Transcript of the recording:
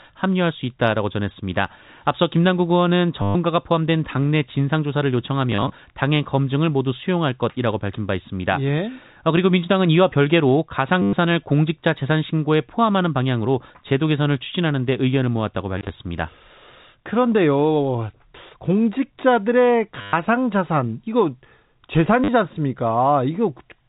합류할 수 있다라고 전했습니다. 앞서 김남국 의원은 전문가가 포함된 당내 진상 조사를 요청하며 당의 검증을 모두 수용할 것이라고 밝힌 바 있습니다. 예. 어, 그리고 민주당은 이와 별개로 가상자산을 공직자 재산 신고에 포함하는 방향으로 제도 개선을 추진하는 데 의견을 모았다고 밝혔습니다. 그런데요, 공직자들의 가상자산, 이거 재산이지 않습니까? 이거